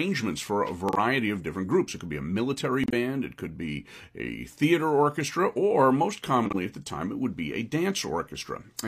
arrangements for a variety of different groups. It could be a military band, it could be a theater orchestra, or most commonly at the time, it would be a dance orchestra.